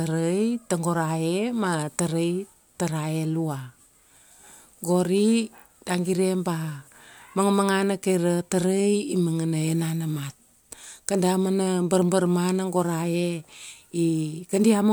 tarai tago ra e, ma tarai tara e lua. Gori da gire ba mangmangana kai ra tarai i mangana enana mat. Kada mana barbarmana go ra e, i, kadia